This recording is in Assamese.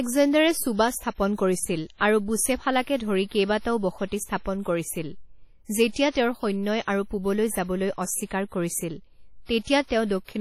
আলেকজেণ্ডাৰে চুবা স্থাপন কৰিছিল আৰু বুচেফালাকে ধৰি কেইবাটাও বসতি স্থাপন কৰিছিল; যেতিয়া তেওঁৰ সৈন্যই আৰু পূৱলৈ যাবলৈ অস্বীকাৰ কৰিছিল তেতিয়া তেওঁ